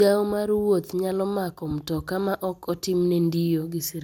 mar wuoth nyalo mako mtoka ma ok otimne ndio gi